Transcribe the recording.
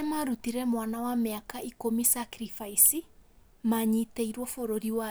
marutire mwana wa mĩaka ikumi sacrifice manyitĩrwo bũrũri wa